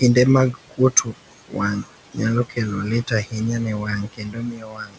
kinde mag kuot wang' nyalo kelo lit ahinya ne wang' kendo miyo wang' ok